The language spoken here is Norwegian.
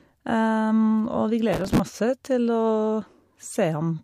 Og vi gleder oss masse til å se ham